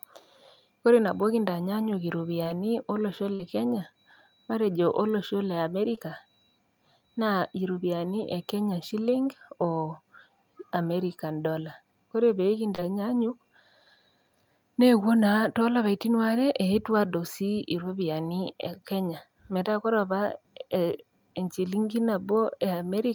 Ore nabo kintanyanyuk iropiyani olosho le kenya matejo olosho le America, na airopiyani e kenyan shilling oo american dollar, ore pekintanyanyuk neetuo naa tolapaitin aare eetuo adou sii ropiyani e kenya metaa ore apa enchilingi nabo e America